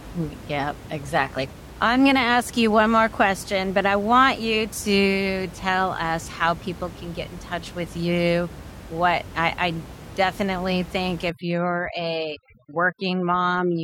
Mm, yeah, exactly. I'm going to ask you one more question, but I want you to tell us how people can get in touch with you. What I, I definitely think if you're a working mom, you